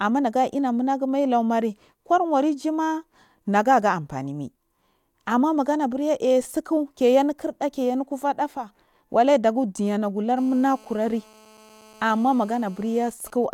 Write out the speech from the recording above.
amma naga ina muma gumai law mari ko arwar ijuma naga amfanimai amma mamaganabu rye le etsikikyjifi kirɗa kyayunu kuvaɗafa wallahi digil duniye naguluw numakur ari amma maga na gurye tsika